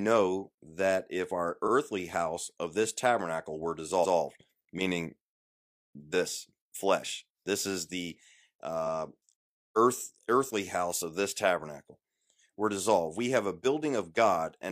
know that if our earthly house of this tabernacle were dissolved, meaning this flesh, this is the uh, earth, earthly house of this tabernacle were dissolved. We have a building of God and